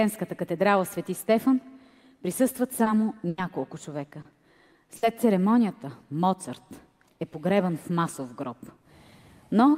Виенската катедрала Свети Стефан присъстват само няколко човека. След церемонията Моцарт е погребан в масов гроб. Но